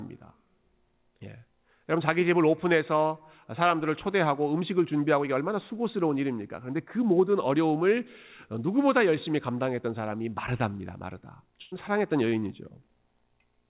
사람입니다. 예. 여러분 자기 집을 오픈해서 사람들을 초대하고 음식을 준비하고 이게 얼마나 수고스러운 일입니까? 그런데 그 모든 어려움을 누구보다 열심히 감당했던 사람이 마르다입니다. 마르다. 주님 사랑했던 여인이죠.